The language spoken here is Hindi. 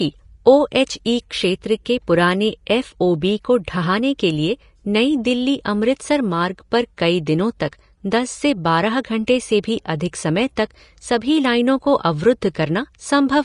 ओ एच ई क्षेत्र के पुराने एफ़ ओ बी को ढहाने के लिए नई दिल्ली अमृतसर मार्ग पर कई दिनों तक दस से बारह घंटे से भी अधिक समय तक सभी लाइनों को अवरुद्ध करना संभव